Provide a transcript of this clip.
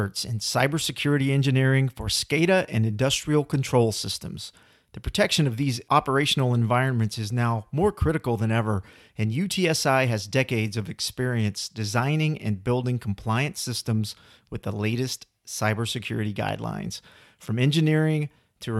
in cybersecurity engineering for SCADA and industrial control systems. The protection of these operational environments is now more critical than ever, and UTSI has decades of experience designing and building compliant systems with the latest cybersecurity guidelines. From engineering to